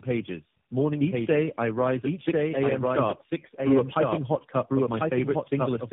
Morning pages. Each day I rise at 6 a.m. sharp, brew a piping hot cup of